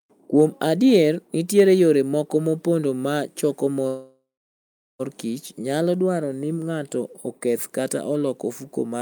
Kuom adier, nitie yore moko mopondo ma choko mor kich nyalo dwaro ni ng'ato oketh kata olok ofuko mar